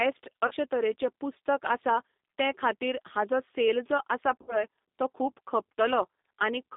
best अशें तरेचें पुस्तक आसा ते खातीर हाजो सेल जो आसा तो खूब खपतलो आनी